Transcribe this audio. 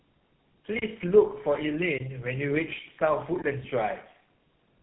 please look for Ellyn when you reach South Woodlands Drive